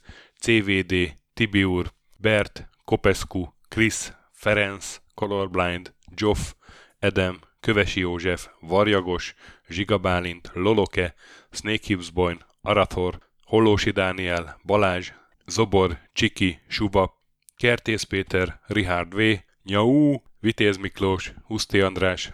CVD, Tibiur, Bert, Kopescu, Krisz, Ferenc, Colorblind, Joff, Edem, Kövesi József, Varjagos, Zsigabálint, Loloke, Snake Boyn, Arathor, Hollósi Dániel, Balázs, Zobor, Csiki, Suba, Kertész Péter, Richard V, Nyau, Vitéz Miklós, Huszti András,